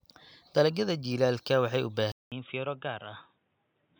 Dalagyada jiilaalka waxay u baahan yihiin fiiro gaar ah.